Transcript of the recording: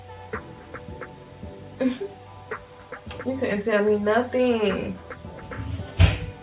you couldn't tell me nothing.